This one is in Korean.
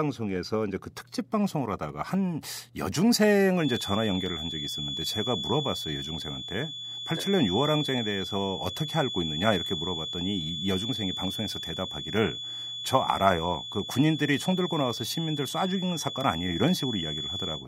방송에서 이제 그 특집 방송을 하다가 한 여중생을 이제 전화 연결을 한 적이 있었는데 제가 물어봤어요 여중생한테 87년 6월 항쟁에 대해서 어떻게 알고 있느냐 이렇게 물어봤더니 이 여중생이 방송에서 대답하기를 저 알아요. 그 군인들이 총 들고 나와서 시민들 쏴 죽이는 사건 아니에요. 이런 식으로 이야기를 하더라고요.